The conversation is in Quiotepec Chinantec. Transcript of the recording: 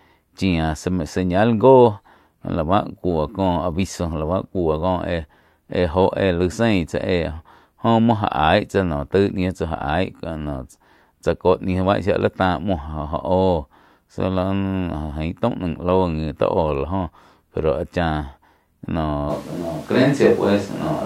chía señal goh lá bá cuo có aviso la bá cuó ko éh joh éh laig zein tsá éh joh muo já aig tsá noh taig ni tsá áh aih chá có ni báh shía li táh muoh áh hóh tsi ain taum naih lóh ngi tá hóh la joh pero áh cháh noh crencia pues noh